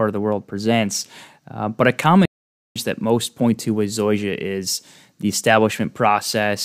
part of the world presents. Uh, but a common that most point to with zoysia is the establishment process